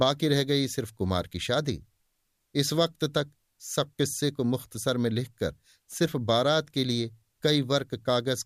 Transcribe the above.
बाकी रह गई सिर्फ कुमार की शादी इस वक्त तक सब किस्से को मुख्तसर में लिखकर सिर्फ बारात के लिए कई वर्क कागज